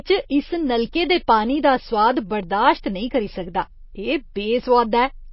च इस नलके दे पानी दा सोआद बर्दाश्त नेईं करी सकदा, एह् बेसोआदा ऐ।